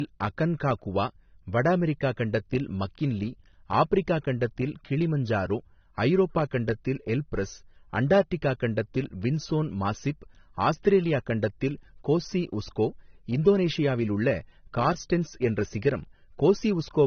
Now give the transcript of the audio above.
Aconcagua வட America கண்டத்தில் McKinley Africa கண்டத்தில் கிளிமஞ்சரோ ஐரோப்பா கண்டத்தில் எல்ப்ரஸ் அண்டார்ட்டிகா கண்டத்தில் வின்ஸோன் மாஸ்ஸிப் ஆஸ்திரேலியா கண்டத்தில் கோஸ்சி உஸ்கோ இந்தோனேஷியாவிலுள்ள கார்ஸ்டென்ஸ் என்ற சிகரம் கோஸ்சி உஸ்கோவை